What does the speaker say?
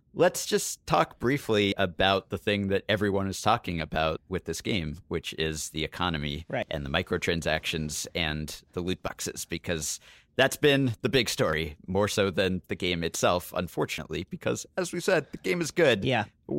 Let's just talk briefly about the thing that everyone is talking about with this game, which is the economy right. and the microtransactions and the loot boxes, because that's been the big story, more so than the game itself, unfortunately, because as we said, the game is good. Yeah.